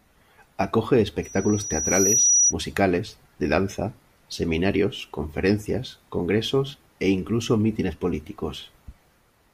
Acoge espectáculos teatrales, musicales, de danza, seminarios, conferencias, congresos e incluso mítines políticos.